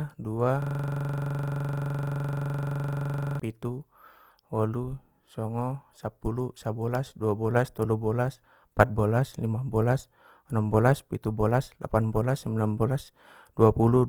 dua, pitu, wolu, songo, sappulu, sabolas, duabolas, tolubolas, opatbolas, limabolas, onombolas, pitubolas, lapanbolas, sambilanbolas, duapulu,